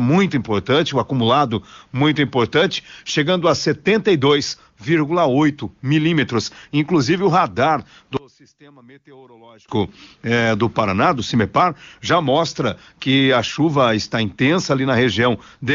muito importante, o um acumulado muito importante, chegando a 72,8 milímetros. Inclusive o radar do sistema meteorológico eh, do Paraná, do CIMEPAR, já mostra que a chuva está intensa ali na região de